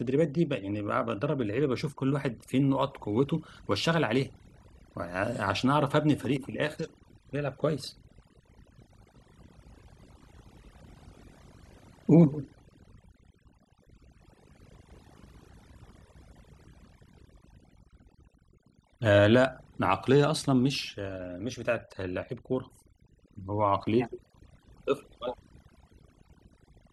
التدريبات دي بقى يعني بقى بدرب اللعيبه بشوف كل واحد فين نقاط قوته واشتغل عليها وع- عشان اعرف ابني فريق في الاخر يلعب كويس قول آه لا عقليه اصلا مش آه مش بتاعت لعيب كوره هو عقليته طفل